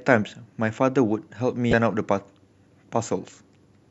times my father would help me send out the parcels